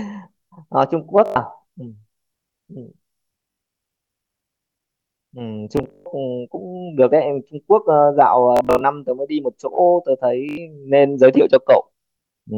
Ờ, Trung Quốc à ừ, ừ, ừ, Trung Quốc ừ, cũng được đấy Trung Quốc ờ, dạo ờ, đầu năm tớ mới đi một chỗ tớ thấy nên giới thiệu cho cậu ừ,